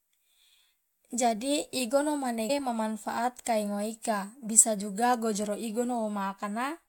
jadi igono manege ma manfaat kai ngoe ika bisa juga gojoro igono woma akana